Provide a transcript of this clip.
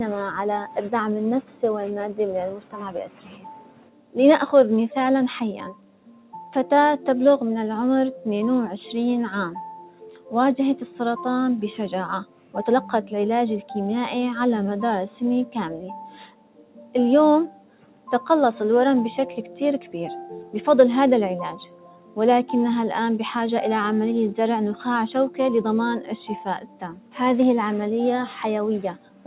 على الدعم النفسي والمادي من المجتمع بأسره لنأخذ مثالا حيا فتاة تبلغ من العمر 22 عام واجهت السرطان بشجاعة وتلقت العلاج الكيميائي على مدار سنة كاملة اليوم تقلص الورم بشكل كتير كبير بفضل هذا العلاج ولكنها الآن بحاجة إلى عملية زرع نخاع شوكة لضمان الشفاء التام هذه العملية حيوية